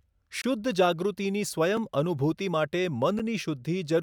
શુદ્ધ જાગૃતિની સ્વયં અનુભૂતિ માટે મનની શુદ્ધિ